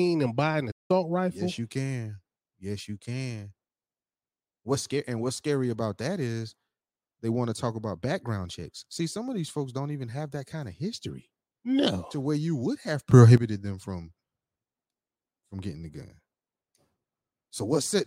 and buy an assault rifle. Yes, you can. Yes, you can. What's scary and what's scary about that is they want to talk about background checks. See, some of these folks don't even have that kind of history. No, to where you would have prohibited them from from getting the gun. So what set